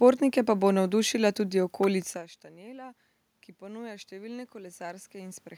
Športnike pa bo navdušila tudi okolica Štanjela, ki ponuja številne kolesarske in